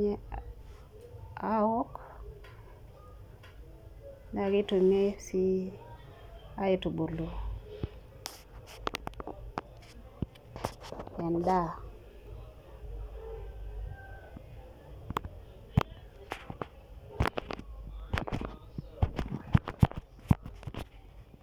enye aaok naa kitumiai sii airubulu endaa.